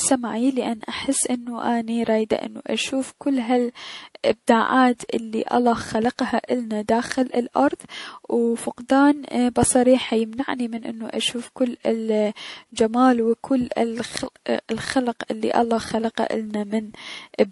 سمعي لأن اني احس انو اني رايدة اشوف كل هلأبداعات الي الله خلقها النا داخل الأرض و فقدان بصري حيمنعني من ان اشوف كل الجمال و كل الخلق الخلق الي الله خلقه النا من